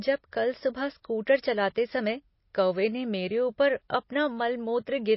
जब कल सुबह स्कूटर चलाते समय कौवे ने मेरे ऊपर अपना मलमूत्र